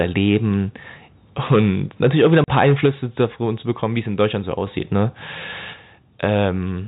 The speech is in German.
erleben. Und natürlich auch wieder ein paar Einflüsse davon zu bekommen, wie es in Deutschland so aussieht, ne? Ähm,